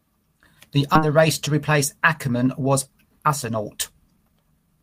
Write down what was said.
The the race to replace Akerman was Arsenault.